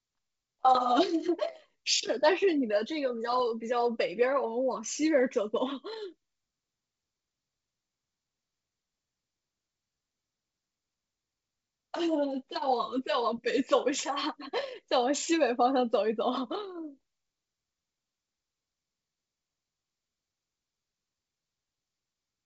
呃，是，但是你的这个比较比较北边儿，我们往西边儿折走。呃，再往再往北走一下，再往西北方向走一走，